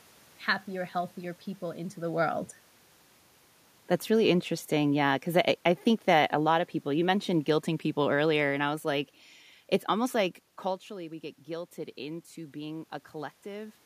happier, healthier people into the world. That's really interesting. Yeah. Cause I, I think that a lot of people, you mentioned guilting people earlier, and I was like, it's almost like culturally we get guilted into being a collective.